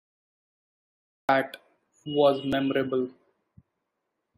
at-bat was memorable.